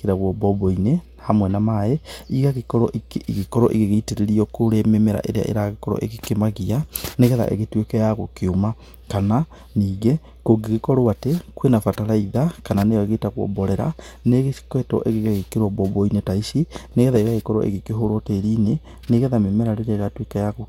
igĩkĩragwo boboinĩ hamwe na maĩ ĩgagĩkorwo igĩgĩitĩrĩrio kũrĩa mĩmera ĩragĩkorwo ĩkĩmagiya nĩgetha ĩgĩtuĩke ya gũkĩũma. Kana ningĩ kũngĩgĩkorwo atĩ kwĩna bataraitha kana nĩyo ĩgĩtagwo mborera nĩgikoragwo ĩgekĩrwo boboinĩ ta ici nigetha ĩgagĩkorwo ĩkĩhũrwo tĩrinĩ nĩgetha mĩmera rĩrĩa ĩgatuĩka ya